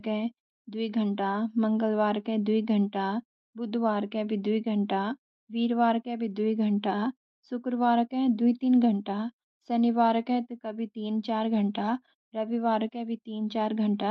के द्वि घंटा, मंगलवार के द्वि घंटा, बुधवार के भी द्वि घंटा, वीर बार के भी द्वि घंटा, शुक्रवार के द्वि सी तीन घंटा, शनिवार के त कभी तीन चार घंटा रविवार के भी तीन चार घंटा